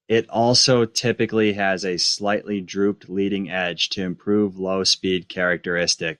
It also typically has a slightly drooped leading edge to improve low-speed characteristics.